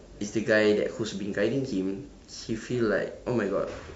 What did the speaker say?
is the guy that who's been guiding him he feel like oh my god